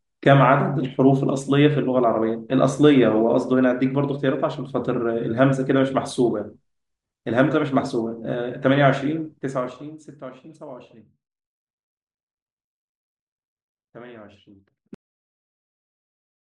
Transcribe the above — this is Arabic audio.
كم عدد الحروف الاصليه في اللغه العربيه الاصليه هو قصده هنا اديك برضو اختيارات عشان خاطر الهمزه كده مش محسوبه الهمزه مش محسوبه آه 28 29 26 27 28